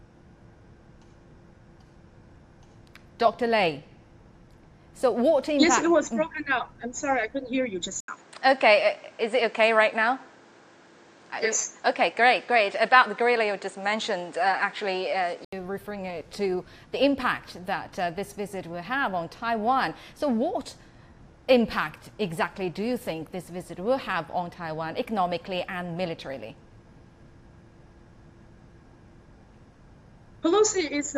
Dr. Lei. So what impact? Yes, it was broken up. I'm sorry, I couldn't hear you just now. Okay, uh, is it okay right now? Okay, great, great. About the gorilla you just mentioned, uh, actually, uh, you're referring it uh, to the impact that uh, this visit will have on Taiwan. So, what impact exactly do you think this visit will have on Taiwan economically and militarily? Pelosi is